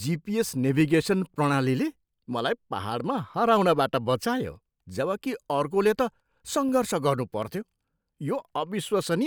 GPS navigation प्रणालीले मलाई पाहाडमा हराउनबाट बचायो जबकि अर्कोले त सङ्घर्ष गर्नु पर्थ्यो। यो अविश्वसनीय